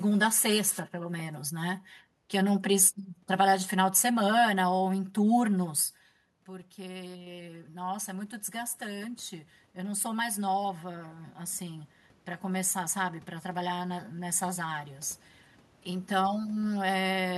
segunda a sexta, pelo menos, né? Que eu não preciso trabalhar de final de semana ou em turnos, porque, nossa, é muito desgastante. Eu não sou mais nova, assim, para começar, sabe, para trabalhar na- nessas áreas. Então, é,